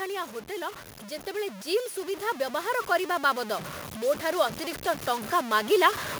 hotel ଯେତେବେଳେ gym ସୁବିଧା ବ୍ୟବହାର କରିବା ବାବଦ ମୋ'ଠାରୁ ଅତିରିକ୍ତ ଟଙ୍କା ମାଗିଲା